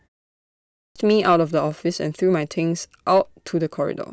he me out of the office and threw my things out to the corridor